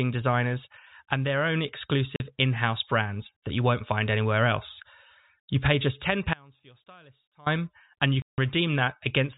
designers, and their own exclusive in house brands that you won't find anywhere else. You pay just £10 time, and you redeem that against